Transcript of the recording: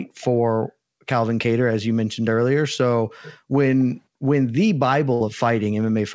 for Calvin Kattar, as you mentioned earlier. So when when the Bible of fighting,